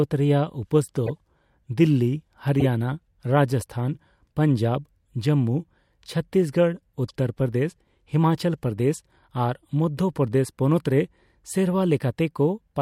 ᱪᱳᱣᱛᱷ ᱨᱮᱭᱟᱜ ᱩᱯᱟᱹᱥ ᱫᱚ ᱫᱤᱞᱞᱤ, ᱦᱚᱨᱤᱭᱟᱱᱟ, ᱨᱟᱡᱚᱥᱥᱛᱷᱟᱱ, ᱯᱟᱧᱡᱟᱵᱽ, ᱡᱚᱢᱢᱩ, ᱪᱷᱚᱛᱛᱨᱤᱥᱜᱚᱲ, ᱩᱛᱛᱚᱨ ᱯᱨᱚᱫᱮᱹᱥ, ᱦᱤᱢᱟᱪᱚᱞ ᱯᱨᱚᱫᱮᱹᱥ ᱟᱨ ᱢᱚᱫᱽᱫᱷᱚᱯᱨᱚᱫᱮᱹᱥ ᱯᱚᱱᱚᱛ ᱨᱮ ᱥᱮᱨᱣᱟ ᱞᱮᱠᱟᱛᱮᱠᱚ